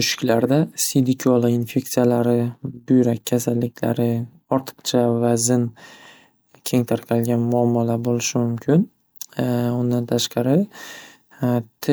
Mushuklarda siydik yo‘li infeksiyalari buyrak kasalliklari, ortiqcha vazn keng tarqalgan muammolar bo‘lishi mumkin. Undan tashqari,